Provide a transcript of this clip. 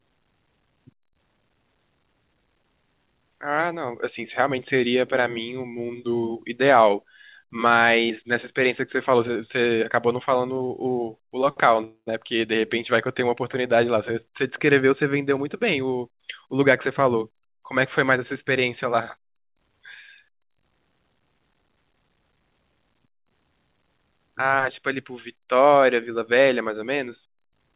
Ah, não, assim, isso realmente seria para mim o mundo ideal. Mas nessa experiência que você falou, você, você acabou não falando o, o local, né? Porque de repente vai que eu tenho uma oportunidade lá. Você, você descreveu, você vendeu muito bem o, o lugar que você falou. Como é que foi mais essa experiência lá? Ah, tipo ali por Vitória, Vila Velha, mais ou menos?